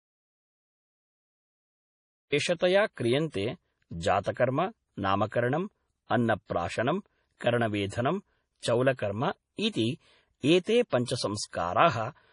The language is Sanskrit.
पञ्चप्रधानाः विशेषतया क्रियन्ते जातकर्म नामकरणम् अन्नप्राशनं कर्णवेधनं चौलकर्म इति एते पञ्च संस्काराः